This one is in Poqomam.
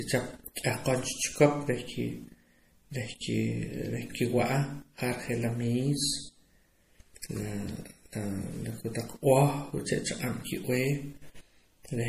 kichap ch'ahqon cha chikop reh kie reh kie reh nkiwa'a ja'ar je' la miis la la kotaq b'oh wiche' chaq'ab' kib'ee reh